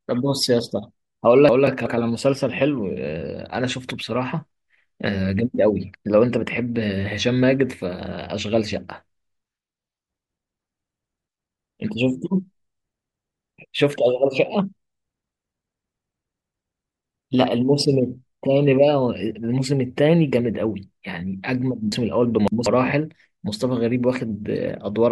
طب بص يا اسطى هقول لك هقول لك على مسلسل حلو آه، انا شفته بصراحة آه، جامد قوي لو انت بتحب هشام ماجد فاشغال شقة انت شفته شفت اشغال شقة لا الموسم الثاني بقى هو- الموسم الثاني جامد قوي يعني اجمل من الموسم الاول بمراحل مصطفى غريب واخد آه، ادوار